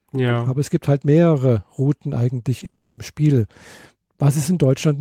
ja. Aber es gibt halt mehrere Routen eigentlich Spiel, was es in Deutschland